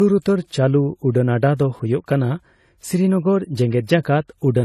ᱩᱛᱟᱹᱨ ᱪᱟᱹᱞᱩ ᱩᱰᱟᱹᱱᱟᱰᱟ ᱫᱚ ᱦᱳᱭᱳᱜ ᱠᱟᱱᱟ ᱥᱨᱤᱱᱚᱜᱚᱨ ᱡᱮᱜᱮᱫᱡᱟᱠᱟᱛ